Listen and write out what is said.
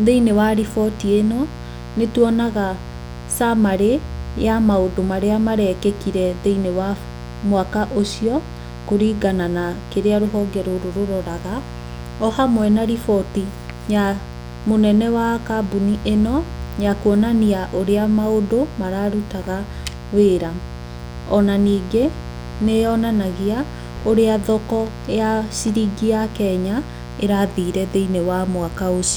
Thĩiniĩ wa riboti ĩno nĩtuonaga summary ya maũndũ marĩa marekekire thĩinĩ wa mwaka ũcio kũringana na kĩrĩa rũhonge rũrũ rũroraga, ohamwe na riboti ya mũnene wa kambuni ĩno ya kũonania ũrĩa maũndũ mararutaga wĩra, ona ningĩ nĩyonanagia ũrĩa thoko ya ciringi ya Kenya ĩrathire thĩiniĩ wa mwaka ũcio.